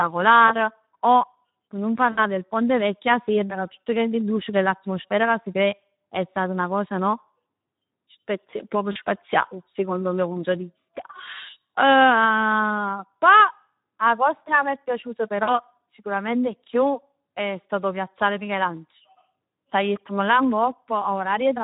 spettacolar, p' nun parlà del ponte vecchio 'a ser ca tutt chelli luci, chell'atmosfera che si crea, è stata 'na cosa no? Spazial, proprio spazial, secondo il mio punto di vista. Poj, 'a cosa che m'è piaciuta però sicurament 'e chiù è stato 'o Piazzal 'e Michelangelo. Sgliettm là ngopp, orario 'e